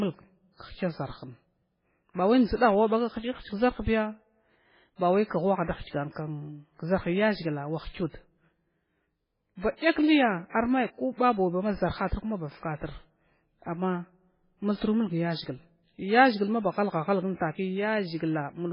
mulg hikya ʒarha ba wa dʒdah wa hikni hrkyio kʒarh biya bawa kh wahada biyaʒhigi wahikyud badek liya armay kobabau bama kuma bavak tir, amma muntru mulng yaʒhigla ya ʒhigl maba haiha hal gn tak yaʒhigla mul